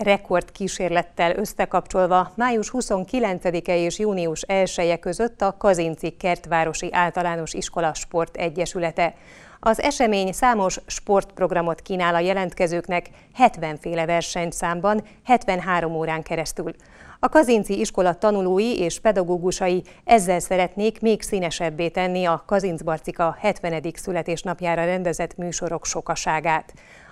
kísérlettel összekapcsolva május 29-e és június 1-e között a Kazinci Kertvárosi Általános Iskola Sport Egyesülete. Az esemény számos sportprogramot kínál a jelentkezőknek 70 féle versenyszámban, 73 órán keresztül. A Kazinci iskola tanulói és pedagógusai ezzel szeretnék még színesebbé tenni a Barcika 70. születésnapjára rendezett műsorok sokaságát.